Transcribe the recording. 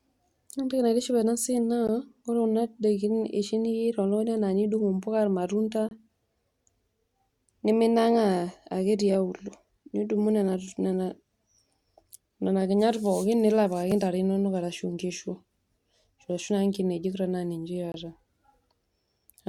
Ore entoki naitiship enasiai naa ore kuna dakin na noshi ningua oltungani anaa enidung mbuk, irmatunda, niminiminang'aa ake tiauluo, nidumu nena nena kinyat pookin nilo apikaki ntare inonok arashu nkishu, arashu naa nkinejik tanaa ninche iyata,